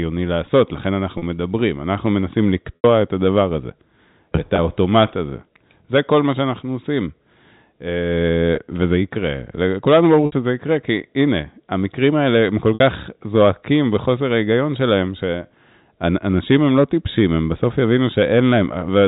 הגיוני לעשות, לכן אנחנו מדברים. אנחנו מנסים לקטוע את הדבר הזה, את האוטומט הזה. זה כל מה שאנחנו עושים. אה, וזה יקרה. לכולנו ברור שזה יקרה, כי הנה, המקרים האלה הם כל כך זועקים בחוסר ההיגיון שלהם, שאנשים הם לא טיפשים, הם בסוף יבינו שאין להם,